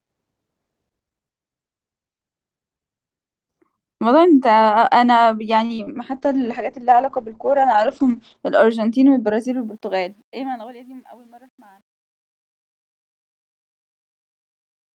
والله انت انا يعني حتى الحاجات اللي لها علاقه بالكوره انا اعرفهم الارجنتين والبرازيل والبرتغال ايه منغوليا دي اول مره اسمع عنها المهم